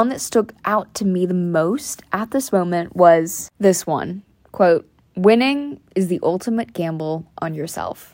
that stuck out to me the most at this moment was this one quote winning is the ultimate gamble on yourself